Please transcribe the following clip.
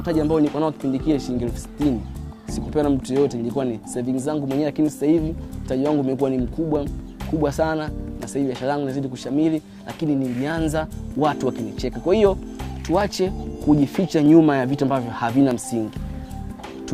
mtaji ambao nilikuwa nao kipindi kile shilingi elfu sitini sikupewa na mtu yoyote, ilikuwa ni savings zangu mwenyewe, lakini sasa hivi mtaji wangu umekuwa ni mkubwa mkubwa sana, na sasa hivi biashara yangu inazidi kushamili, lakini nilianza watu wakinicheka. Kwa hiyo tuache kujificha nyuma ya vitu ambavyo havina msingi,